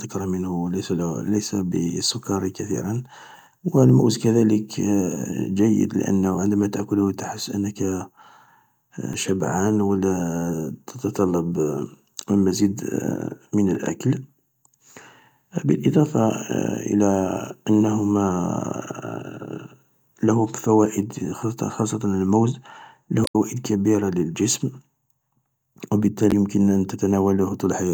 أكره منه ليس به السكر كثيرا والموز كذلك جيد لان عندما تأكله تحس انك شبعان و لا تتطلب المزيد من الأكل، بالإضافة إلى انهما له فوائد خاصة الموز له فوائد كبيرة للجسم وبالتالي يمكن أن تتناوله طول